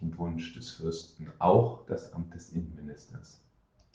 Wunsch des Fürsten auch das Amt des Innenministers.